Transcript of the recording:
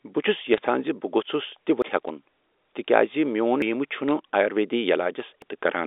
بہٕ چُھس یژھان زِ بہٕ گوٚژھُس تہِ ؤنِتھ ہیکُن تكیازِ میون بیمہٕ چُھنہٕ آیورویدی یلاجس احاطہٕ كران